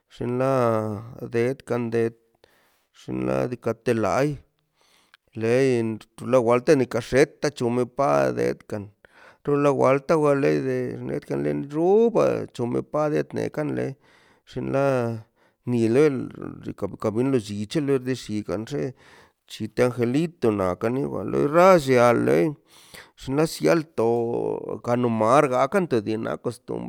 shen ḻa de kande shin la dekatelai lei lowalten nikax̱ekta chupade kan dolo walta waleꞌ de lekanle ruubaa chumapade nekan ḻe llin ḻa niḻe de bika buka bunchii c̱heḻe de shi gaṉ lle chiteꞌ angelitonaꞌ kani wale rránllia ḻee llnashial to ganmarga kanto de naꞌ costumbre